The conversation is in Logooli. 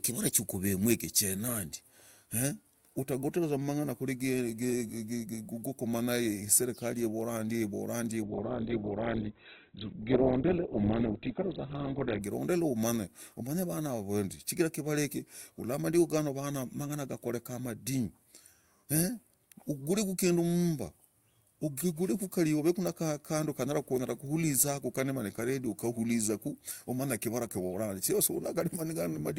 ikivara kuvemu hiki. chenya ndi utagotwa serikali ivora ndi. Girondele umanye. Utiikara hango za dave. Girondele umanye. Chigara kivara hiki urora madiku gani. Mang'ana kukoreka madinyu. Ugare munyumba kandi ku unyara kuhuliza. Kave kavendio kunyara kuhuliza umanye kivara kivora ndi.